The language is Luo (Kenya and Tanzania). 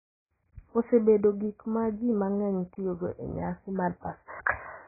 Osebedo gik ma ji mang’eny tiyogo e nyasi mar Paska, .